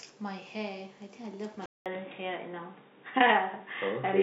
my hair I think I love my current hair right now I been